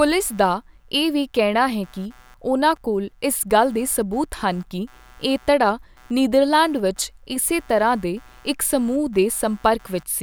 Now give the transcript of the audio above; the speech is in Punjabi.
ਪੁਲਿਸ ਦਾ ਇਹ ਵੀ ਕਹਿਣਾ ਹੈ ਕਿ, ਉਹਨਾਂ ਕੋਲ ਇਸ ਗੱਲ ਦੇ ਸਬੂਤ ਹਨ ਕਿ, ਇਹ ਧੜਾ ਨੀਦਰਲੈਂਡ ਵਿੱਚ ਇਸੇ ਤਰ੍ਹਾਂ ਦੇ ਇੱਕ ਸਮੂਹ ਦੇ ਸੰਪਰਕ ਵਿੱਚ